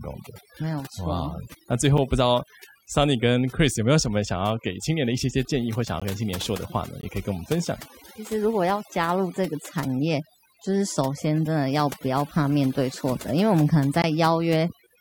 功的。没有错。那最后，不知道 Sunny 跟 Chris 有没有什么想要给青年的一些些建议，或想要跟青年说的话呢？也可以跟我们分享。其实，如果要加入这个产业，就是首先真的要不要怕面对挫折，因为我们可能在邀约